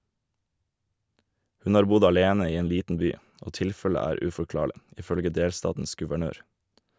Hun har bodd alene i en liten by , og tilfellet er uforklarlig , ifølge delstatens guvernør.